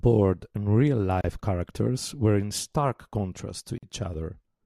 and real-life characters were in stark contrast to each other.